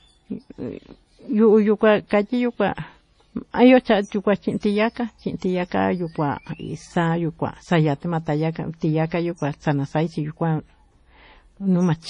yu'u yukua katyi yukua io cha'an chi'i tiyaka chi'i tiyaka yukua isa sayate tayaka tiyaka yukua sanasai yukua numa